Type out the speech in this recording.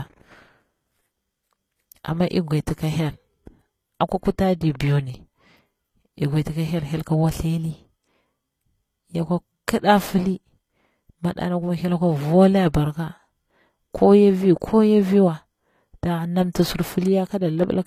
amma ik gwaditi ka hyol, akwa kutadir biu mi ik gwaditi ko hyel, hyel ki whathji li, yakwa kiɗa fili, madana kuma hyel kwa volayar barka, ko yafi ko yafiwa nda namti sur fili yoru kada libila